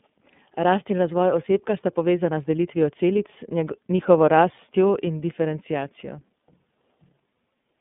Rast in razvoj osebka sta povezana z delitvijo celic, njihovo rastjo in diferenciacijo.